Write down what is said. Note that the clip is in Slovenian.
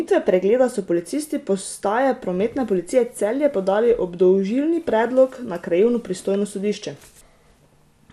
pregleda so policisti postaje prometne policije Celje podali obdolžilni predlog na krajevno pristojno sodišče.